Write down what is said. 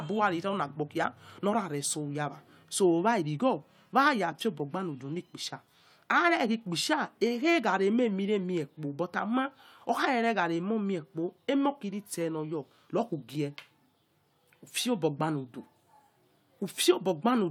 uriaburari ronagbo khia norare so nawa so werioho wa ya fiobogbanudu nokpisha are khikioha ekhegari emeiremie kpo but ama okharegharemomie kpo emokirinoyor rokho afio obo gbamudi ufio obogbanudu